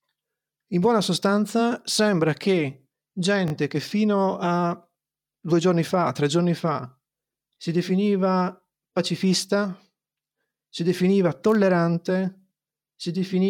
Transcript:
In buona sostanza sembra che gente che fino a due giorni fa, tre giorni fa, si definiva pacifista, si definiva tollerante, si definiva